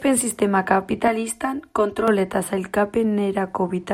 sistema kapitalistan, kontrol eta sailkapenerako